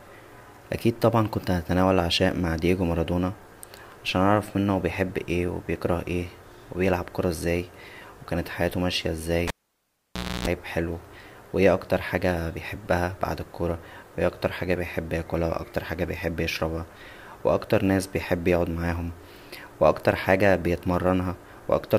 اكيد طبعا كنت هتناول العشاء مع دييجو مارادونا عشان اعرف منه هو بيحب ايه و بيكره ايه وبيلعب كوره ازاى و كانت حياته ماشيه ازاى لعيب حلو وايه اكتر حاجه بيحبها بعد الكوره وايه اكتر حاجه بيحب ياكلها و اكتر حاجه بيحب يشربها واكتر ناس بيحب يقعد معاهم و اكتر حاجه بيتمرنها واكتر